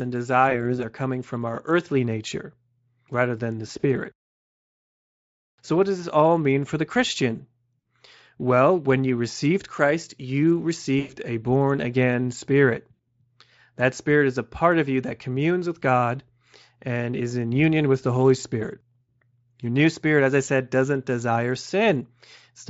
and desires are coming from our earthly nature rather than the spirit. So, what does this all mean for the Christian? Well, when you received Christ, you received a born again spirit. That spirit is a part of you that communes with God and is in union with the Holy Spirit. Your new spirit, as I said, doesn't desire sin. It's the